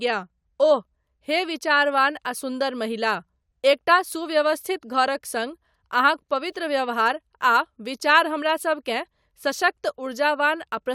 ओह! हे विचारवान आ सुन्दर महिला, एकटा सुव्यवस्थित घरक सङ्ग अहाँक पवित्र व्यवहार आ विचार हमरासबकेँ सशक्त, ऊर्जावान आ